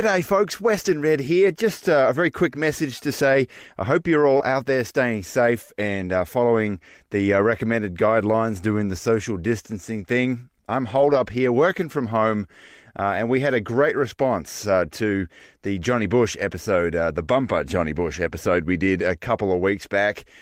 G'day, folks. Western Red here. Just uh, a very quick message to say I hope you're all out there staying safe and uh, following the uh, recommended guidelines, doing the social distancing thing. I'm holed up here working from home, uh, and we had a great response uh, to the Johnny Bush episode, uh, the bumper Johnny Bush episode we did a couple of weeks back.